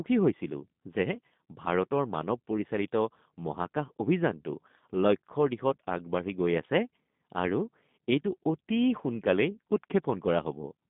সুখী হৈছিলো যে ভাৰতৰ মানৱ পৰিচালিত মহাকাশ অভিযানটো লক্ষ্যৰ দিশত আগবাঢ়ি গৈ আছে আৰু এইটো অতি সোনকালেই উৎক্ষেপণ কৰা হ’ব।